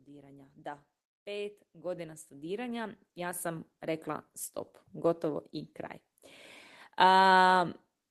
studiranja. Da, pet godina studiranja ja sam rekla stop, gotovo i kraj.